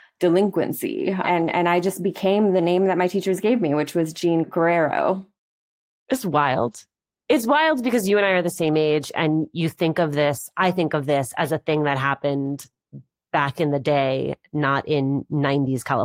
delinquency. And, and I just became the name that my teachers gave me, which was Jean Guerrero. It's wild. It's wild because you and I are the same age and you think of this, I think of this as a thing that happened back in the day, not in 90s